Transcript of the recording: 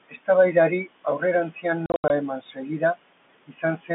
Eztabaidari aurrerantzean nola eman segida izan zen